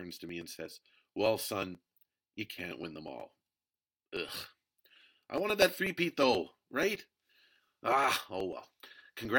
turns to me and says, well, son, you can't win them all. Ugh. I wanted that three-peat, though, right? Ah, oh well.